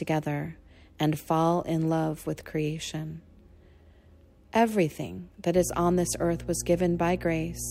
together and fall in love with creation. Everything that is on this earth was given by grace,